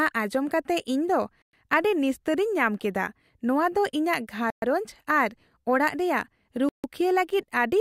ᱟᱸᱡᱚᱢᱠᱟᱛᱮ ᱤᱧ ᱫᱚ ᱟᱹᱰᱤ ᱱᱤᱥᱛᱟᱹᱨᱤᱧ ᱧᱟᱢ ᱠᱮᱫᱟ ᱾ᱱᱚᱶᱟ ᱫᱚ ᱤᱧᱟᱹᱜ ᱜᱷᱟᱨᱚᱸᱡᱽ ᱟᱨ ᱚᱲᱟᱜ ᱨᱮᱭᱟᱜ ᱨᱩᱠᱷᱤᱭᱟᱹ ᱞᱟᱹᱜᱤᱫ ᱟᱹᱰᱤ